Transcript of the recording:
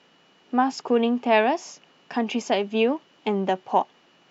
Mas Kuning Terrace Countryside View and the Pod